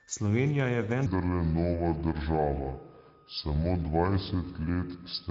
Slovenija je vendarle nova država, samo dvajset let ste